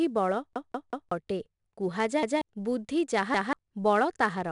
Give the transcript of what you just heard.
ବୁଦ୍ଧିବଳ ଅଧିକ ଅଟେ, କୁହାଯାଏ, ବୁଦ୍ଧି ଯାହାର, ବଳ ତାହାର ।